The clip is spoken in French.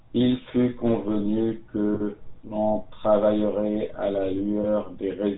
Il fut convenu que l’on travaillerait à la lueur des résines.